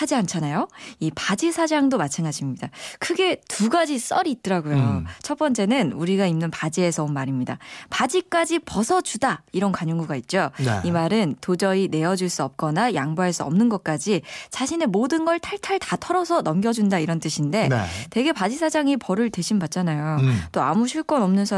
않잖아요. 이 바지 사장도 마찬가지입니다. 크게 두 가지 썰이 있더라고요. 음. 첫 번째는 우리가 입는 바지에서 온 말입니다. 바지까지 벗어주다 이런 관용구가 있죠. 네. 이 말은 도저히 내어줄 수 없거나 양보할 수 없는 것까지 자신의 모든 걸 탈탈 다 털어서 넘겨준다 이런 뜻인데 네. 대개 바지 사장이 벌을 대신 받잖아요. 음. 또 아무 쉴 건 없는